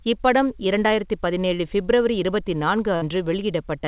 இப்படம் இரண்டாயிரத்து பதினேழு ஃபிப்ரவரி இருபத்தி நான்கு அன்று வெளியிடப்பட்டது.